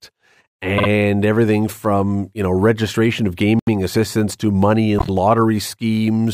and everything from you know registration of gaming assistance to money in lottery schemes